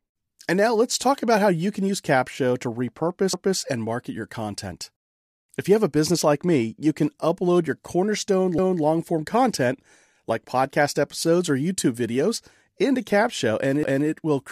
And now let's talk about how you can use CapShow to repurpose and market your content. If you have a business like me, you can upload your cornerstone long form content, like podcast episodes or YouTube videos, into CapShow and it will